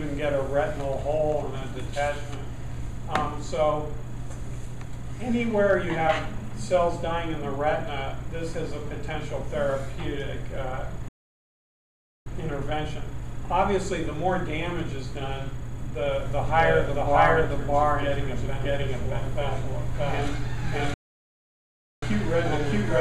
get a retinal hole and a detachment. Um, so anywhere you have cells dying in the retina, this is a potential therapeutic uh, intervention obviously the more damage is done, the, the higher the bar in terms of getting a beneficial effect. And an acute retinal necrosis is pretty nasty.